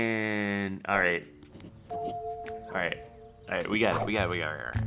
man! All right, all right, all right. We got it. We got it. We got it.